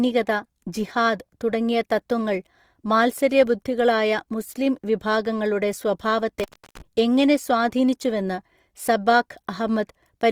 സൈനികത, ജിഹാദ് തുടങ്ങിയ തത്ത്വങ്ങൾ മാത്സര്യബുദ്ധികളായ മുസ്ലീം വിഭാഗങ്ങളുടെ സ്വഭാവത്തെ എങ്ങനെ സ്വാധീനിച്ചുവെന്ന് സബ്ബാഖ് അഹമ്മദ്